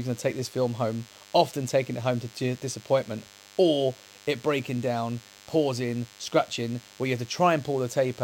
going to take this film home, often taking it home to disappointment or it breaking down, pausing, scratching, where you had to try and pull the tape